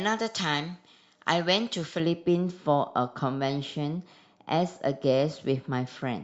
another time I went to Philippine for a convention as a guest with my friend